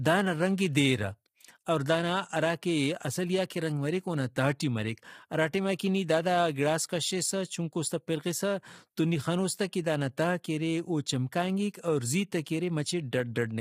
دانا رنگے دیرہ اور دانا ہراکہ اصلی آ کہ رنگ مریک اونا تہٹی مریک۔ ہراٹائما کہ نی دادا گڑاس کشسہ چُنکوس تہ پرغسہ تو نی خنوس تہ کہ دانا تہہ کہ ارے او چمکائنگک اور زی تہ کہ ارے مچہ ڈڈ ڈڈ